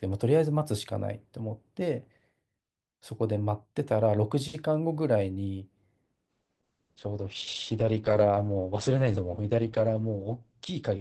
けど、もうとりあえず待つしかないって思って、そこで待ってたら、6時間後ぐらいに、ちょうど左から、もう忘れないんですよ、もう左からもう大きい影